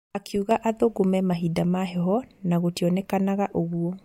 Akiuga athũngũ me mahinda ma heho na gũtionekanaga ũguo.